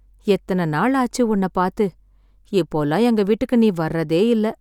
எத்தன நாள் ஆச்சு, உன்னப் பாத்து... இப்போலாம் எங்க வீட்டுக்கு நீ வர்றதேயில்ல...